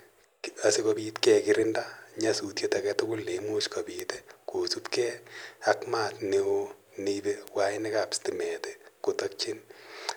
sikobit kekirinda nyosutiet age tugul neimuch kobit kosupkei ak maat neo neibe wainik ap sitimet kotokchin